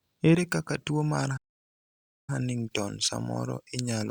ere kaka tuo mar Huntington samoro Inyalo thiedhi